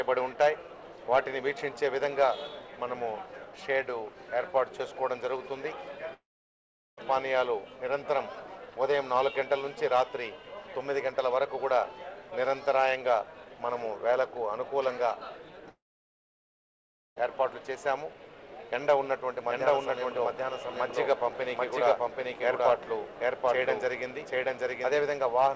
చేయబడి ఉంటాయి వాటిని వీక్షించే విధంగా మనము షేడు ఏర్పాటు చేసుకోవడం జరుగుతుంది అన్నపానీయాలు నిరంతరం ఉదయం నాలుగు గంటల నుంచి రాత్రి తొమ్మిది గంటల వరకు కూడా నిరంతరాయంగా మనము వేలకు అనుకూలంగా ఏర్పాట్లు చేశాము ఎండ ఉన్నటువంటి మధ్యాహ్న సమయంలో మజ్జిగ పంపిణీకి కూడా ఏర్పాట్లు చేయడం జరిగింది అదేవిధంగా వాహనాల